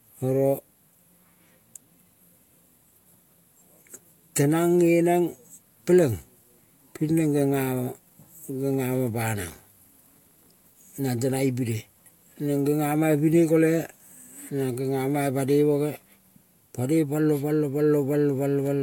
oro tenang nge neng peleng pinge neng genga, genga ma panang. Nang tenang ipine. Neng gengama ipine kole nang kengama pane boge, panoi palo, palo, palo, palo, palo